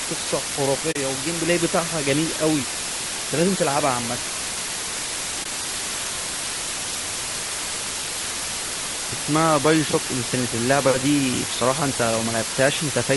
قصة خرافية والجيم بلاي بتاعها جميل قوي انت لازم تلعبها عامة اسمها باي شوك انفينيت اللعبة دي بصراحة انت لو ما لعبتهاش انت